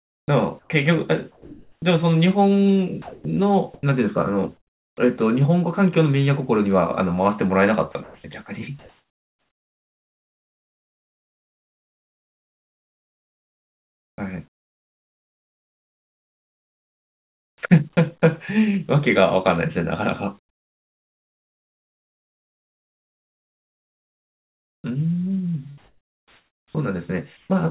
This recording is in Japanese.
でも、結局、えでもその日本の、なんていうんですか、あの、えっと、日本語環境のミー心には、あの、回してもらえなかったんですね、逆に。はい。わけがわかんないですね、なかなか。うーん、そうなんですね。ま